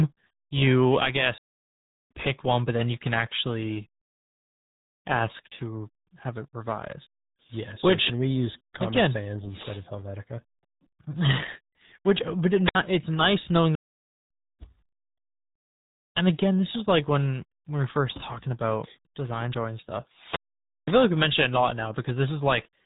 you I guess pick one, but then you can actually ask to have it revised. Yes. Yeah, Which can we use Comic again, Sans instead of Helvetica? Which, uh, but it not, it's nice knowing and again, this was like when we were first talking about Designjoy and stuff. mentioned it a lot now because this is like